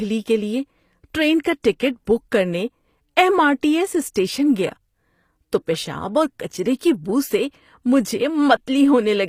دہلی کے لیے ٹرین کا ٹکٹ بک کرنے M R T S station گیا تو پیشاب اور کچرے کی بو سے مجھے متلی ہونے لگی۔